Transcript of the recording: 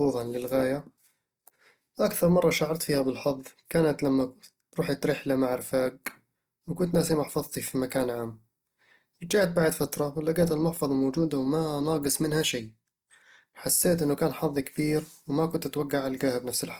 للغاية؟ أكثر مرة شعرت فيها بالحظ كانت لما رحت رحلة مع الرفاق وكنت ناسي محفظتي في مكان عام رجعت بعد فترة ولقيت المحفظة موجودة وما ناقص منها شي حسيت إنه كان حظ كبير وما كنت أتوقع ألقاها بنفس